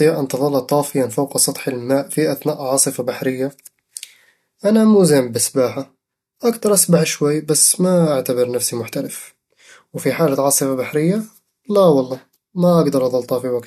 أن تظل طافيًا فوق سطح الماء في أثناء عاصفة بحرية؟ أنا مو زين بالسباحة، أقدر أسبح شوي بس ما أعتبر نفسي محترف وفي حالة عاصفة بحرية؟ لا والله، ما أقدر أظل طافي